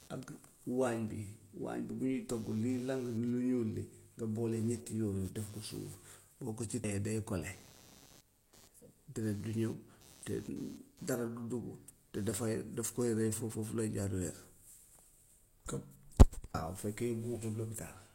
ak waañ bi, waañ bi bu ñuy togg liy lang lu ñuul li nga boole ñett yooyu def ko suuf, boo ko ci tayee day kole, deret du ñëw te dara du dugg, te dafay daf koy rey foofu, foofu lay jaar wér. Comme waaw su fekkee buggoo ko yóbbu lópitaal.